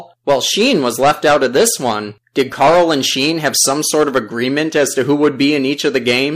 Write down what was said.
Well, Sheen was left out of this one. Did Carl and Sheen have some sort of agreement as to who would be in each of the games?